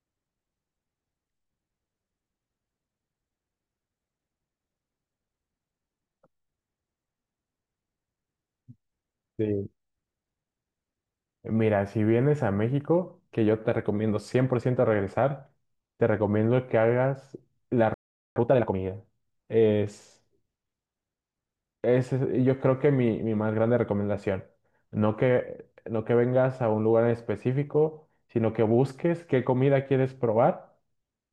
Sí. Mira, si vienes a México, que yo te recomiendo 100% regresar, te recomiendo que hagas la ruta de la comida. Es, es es- yo creo que mi, mi más grande recomendación. No que, no que vengas a un lugar en específico, sino que busques qué comida quieres probar